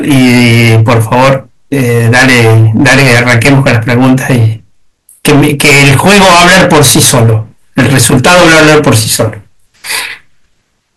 y, por favor, eh, dale, dale que arranquemos con las preguntas y que, mi- que el juego va a hablar por sí solo, el resultado va a hablar por sí solo.